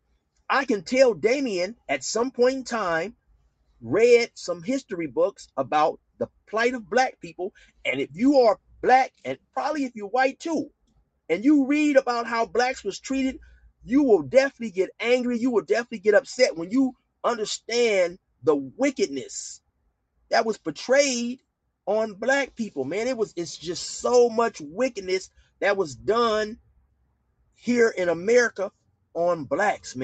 I can tell Damien at some point in time read some history books about the plight of black people. And if you are black, and probably if you're white too, and you read about how blacks was treated, you will definitely get angry. You will definitely get upset when you understand the wickedness that was portrayed on black people, man. It was it's just so much wickedness that was done here in America on blacks,